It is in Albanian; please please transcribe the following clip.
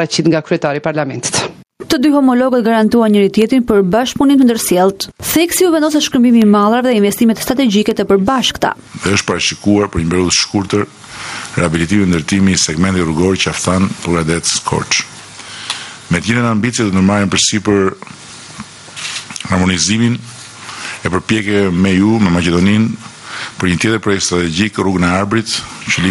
paraqit nga kryetari i parlamentit të dy homologët garantua njëri tjetin për bashkëpunim të ndërsjelt. Theksi u vendosë shkërmimi malarve dhe investimet strategjike të përbashkëta. Dhe është parashikuar për një berullë shkurëtër rehabilitivit ndërtimi i segmenti rrugori që aftan për gradet skorq. Me tjene në ambicje të nëmarin përsi për harmonizimin e përpjeke me ju, me Macedonin, për një tjede për e strategjik rrugë në arbrit, që li